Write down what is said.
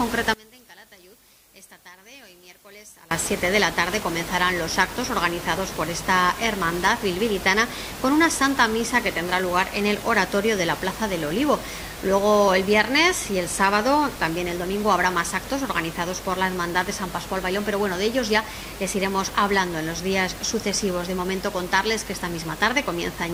concretamente en Calatayud, esta tarde, hoy miércoles a las 7 de la tarde, comenzarán los actos organizados por esta hermandad bilbilitana con una santa misa que tendrá lugar en el oratorio de la Plaza del Olivo. Luego el viernes y el sábado, también el domingo, habrá más actos organizados por la Hermandad de San Pascual Bailón, pero bueno, de ellos ya les iremos hablando en los días sucesivos. De momento contarles que esta misma tarde comienzan